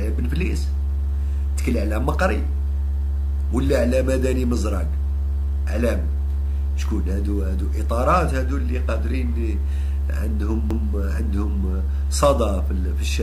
على بن فليس تكل على مقري ولا على مدني مزراق علام شكون هادو هادو اطارات هادو اللي قادرين عندهم عندهم صدى في الشارع